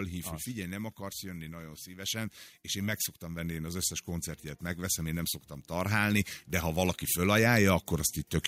fölhív, az. hogy figyelj, nem akarsz jönni nagyon szívesen, és én megszoktam venni, én az összes koncertjét megveszem, én nem szoktam tarhálni, de ha valaki fölajánlja, akkor azt itt tök